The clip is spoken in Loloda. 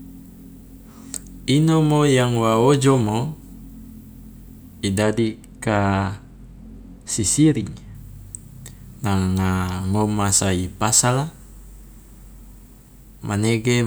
inomo yang wa ojomo i dadi ka sisiri nanga ngomasa i pasala manege